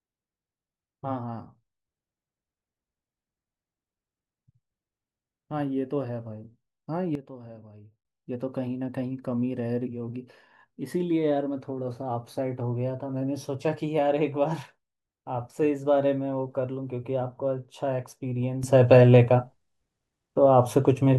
हाँ हाँ हाँ ये तो है भाई हाँ ये तो है भाई ये तो कहीं ना कहीं कमी रह रही होगी इसीलिए यार मैं थोड़ा सा अपसेट हो गया था मैंने सोचा कि यार एक बार आपसे इस बारे में वो कर लूं क्योंकि आपको अच्छा एक्सपीरियंस है पहले का तो आपसे कुछ मेरे